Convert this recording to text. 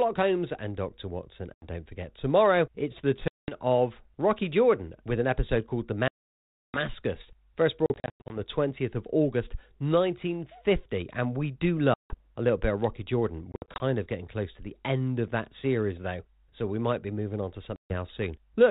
Holmes and Dr. Watson. don't forget, tomorrow it's the turn of Rocky Jordan with an episode called The Man Damascus. First broadcast on the 20th of August, 1950. And we do love a little bit of Rocky Jordan. We're kind of getting close to the end of that series, though. So we might be moving on to something else soon. Look,